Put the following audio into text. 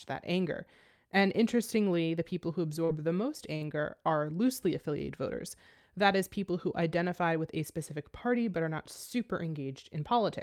that anger. And interestingly, the people who absorb the most anger are loosely affiliated voters. That is, people who identify with a specific party but are not super engaged in politics.